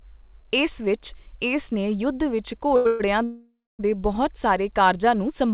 ਇਸ ਵਿੱਚ, ਇਸ ਨੇ ਯੁੱਧ ਵਿੱਚ ਘੋੜਿਆਂ ਦੇ ਬਹੁਤ ਸਾਰੇ ਕਾਰਜਾਂ ਨੂੰ